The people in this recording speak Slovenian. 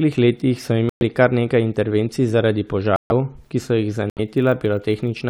letih so imeli kar nekaj intervencij zaradi požarov, ki so jih zanetila pirotehnična